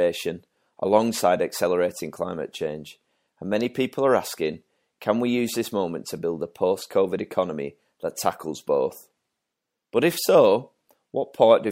generation, alongside accelerating climate change. And many people are asking can we use this moment to build a post COVID economy that tackles both? But if so, what part do